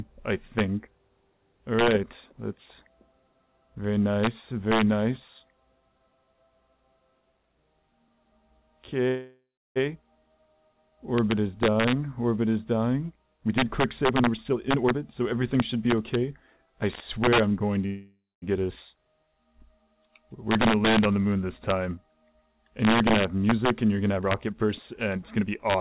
I think. Alright, that's... Very nice, very nice. Okay. Orbit is dying, orbit is dying. We did quick save when we were still in orbit, so everything should be okay. I swear I'm going to get us. We're gonna land on the moon this time and you're gonna have music and you're gonna have rocket bursts and it's gonna be